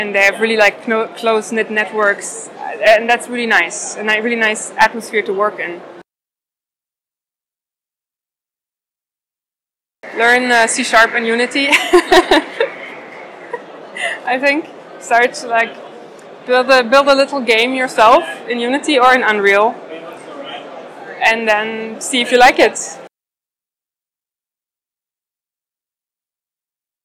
And they have really like close knit networks and that's really nice, and a really nice atmosphere to work in. Learn uh, C sharp and Unity. I think start to like build a build a little game yourself in Unity or in Unreal, and then see if you like it.